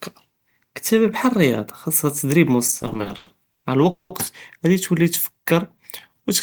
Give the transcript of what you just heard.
לכתבה כחאל אלריאדה, חאסחה ת'דריב מסתמר, מע אלוועקט, גאדי טולי תפקאר,